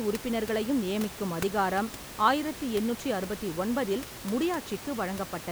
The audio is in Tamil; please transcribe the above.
உறுப்பினர்களையும் நியமிக்கும் அதிகாரம் ஆயிரத்தி எண்ணூற்றி அறுபத்தி ஒன்பதில் முடியாட்சிக்கு வழங்கப்பட்டது.